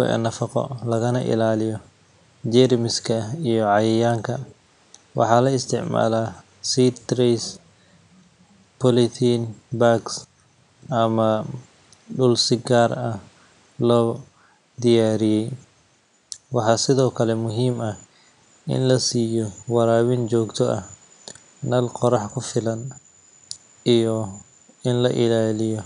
ah nafaqo, lagana ilaaliyo jeermiska iyo cayayaanka. Waxaa la isticmaalaa seed trays, polythene bags, ama dhul si gaar ah loo diyaariyay. Waxaa sidoo kale muhiim ah in la siiyo waraabin joogto ah, nal qorax ku filan, iyo in laga ilaaliyo